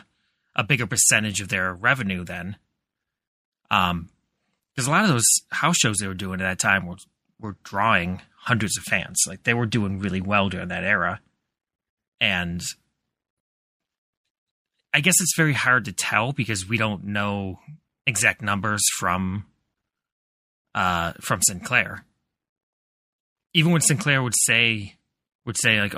a bigger percentage of their revenue then. Um, because a lot of those house shows they were doing at that time were were drawing hundreds of fans. Like they were doing really well during that era, and I guess it's very hard to tell because we don't know exact numbers from uh from Sinclair. Even when Sinclair would say would say like,